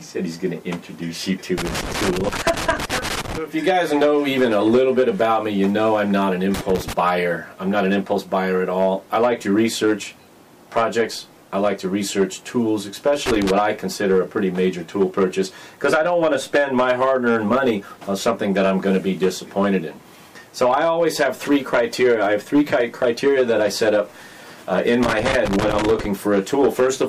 said he's going to introduce you to his tool. So if you guys know even a little bit about me, you know I'm not an impulse buyer. I'm not an impulse buyer at all. I like to research projects. I like to research tools, especially what I consider a pretty major tool purchase, because I don't want to spend my hard-earned money on something that I'm going to be disappointed in. So I always have three criteria. I have three criteria that I set up uh, in my head when I'm looking for a tool. First of